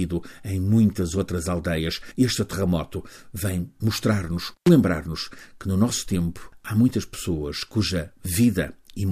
em muitas outras aldeias. Este terremoto vem mostrar-nos lembrar-nos que no nosso tempo há muitas pessoas cuja vida e